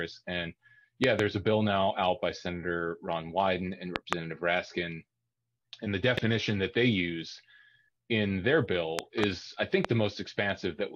And yeah, there's a bill now out by Senator Ron Wyden and Representative Raskin. And the definition that they use in their bill is, I think, the most expansive that